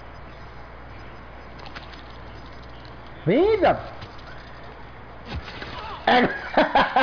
Vem, viado. É.